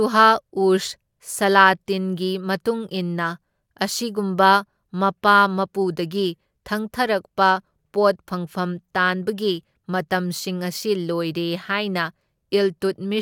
ꯎꯁ ꯁꯥꯂꯥꯇꯤꯟꯒꯤ ꯃꯇꯨꯡ ꯏꯟꯅ ꯑꯁꯤꯒꯨꯝꯕ ꯃꯄꯥ ꯃꯄꯨꯗꯒꯤ ꯊꯪꯊꯔꯛꯄ ꯄꯣꯠ ꯐꯪꯐꯝ ꯇꯥꯟꯕꯒꯤ ꯃꯇꯝꯁꯤꯡ ꯑꯁꯤ ꯂꯣꯏꯔꯦ ꯍꯥꯏꯅ ꯏꯜꯇꯨꯠꯃꯤꯁꯅ